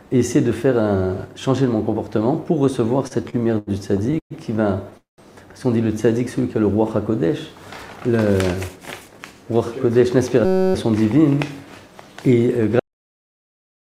essayer de faire un, changer mon comportement pour recevoir cette lumière du tzaddik qui va, parce qu'on dit le tzaddik, celui qui a le roi HaKodesh, le roi HaKodesh, l'inspiration divine, et euh, grâce